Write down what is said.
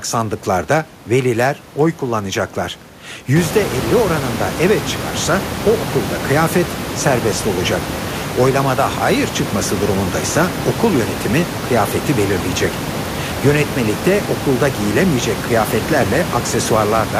sandıklarda veliler oy kullanacaklar. %50 oranında evet çıkarsa o okulda kıyafet, serbest olacak. Oylamada hayır çıkması durumundaysa okul yönetimi kıyafeti belirleyecek. Yönetmelikte okulda giyilemeyecek kıyafetlerle aksesuarlar